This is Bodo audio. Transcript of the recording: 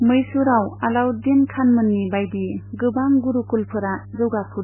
मैसुरआव अलाउद्दीन खानमोननि बायदि गोबां गुरुकुलफोरा जौगाफुदोंमोन।